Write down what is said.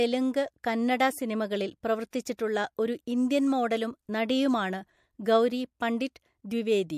തെലുങ്ക്, കന്നഡ സിനിമകളിൽ പ്രവർത്തിച്ചിട്ടുള്ള ഒരു ഇന്ത്യൻ മോഡലും നടിയുമാണ് ഗൗരി പണ്ഡിറ്റ് ദ്വിവേദി.